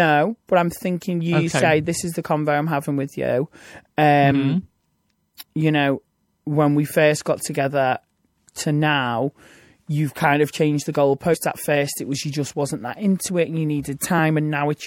No, but I'm thinking you okay. say this is the convo I'm having with you. Um, mm-hmm. you know, when we first got together to now, you've kind of changed the goalpost. At first, it was you just wasn't that into it and you needed time, and now it's